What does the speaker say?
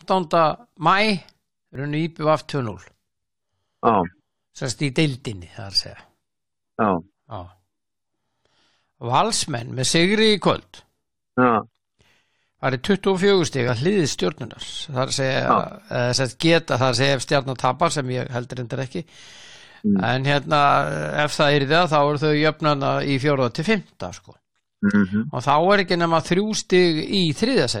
15. mæ runnu íbjöf af 2-0 sérst í deildinni það er að segja Já. Já. Valsmenn með sigri í kvöld Já. það er 24 stík að hliði stjórnunar það er að segja eh, að geta það er að segja ef stjárna tapar sem ég heldur endur ekki mm. en hérna ef það er það þá eru þau jöfnana í fjóruða til fymta sko. mm -hmm. og þá er ekki nema þrjú stík í þriðasæti